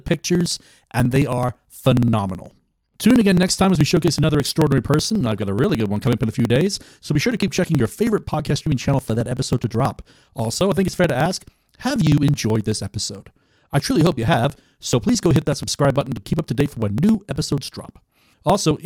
pictures, and they are phenomenal. Tune again next time as we showcase another extraordinary person. I've got a really good one coming up in a few days, so be sure to keep checking your favorite podcast streaming channel for that episode to drop. Also, I think it's fair to ask have you enjoyed this episode? I truly hope you have so please go hit that subscribe button to keep up to date for when new episodes drop. Also,